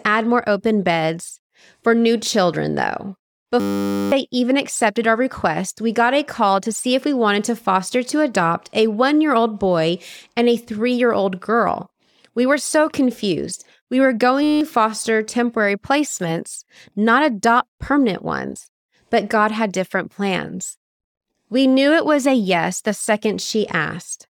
add more open beds for new children, though. Before state even accepted our request, we got a call to see if we wanted to foster to adopt a one year old boy and a three year old girl. We were so confused. We were going to foster temporary placements, not adopt permanent ones, but God had different plans. We knew it was a yes the second she asked.